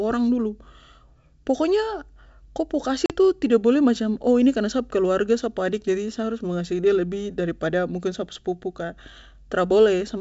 orang dulu pokoknya ko pu kasih tuh tidak boleh macam oh ini karna sa pu keluarga sa pu adik jadi sa harus mengasihi de lebih dari pada mungkin sa pu sepupu kah tra boleh sa